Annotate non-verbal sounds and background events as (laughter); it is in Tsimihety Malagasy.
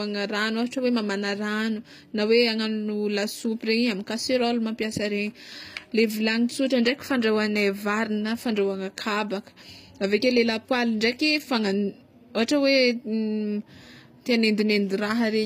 ragno, ôhatra hoe mamana ragno na hoe hagnagno lasopy regny, amy kaseraoly mampiasa regny, le vilany tsotra ndraiky fandrahoanay vary na fandrahoanay kabaka, aveke le lapoaly ndraiky fana- ôhatra hoe (hesitation) te hanendinendy raha regny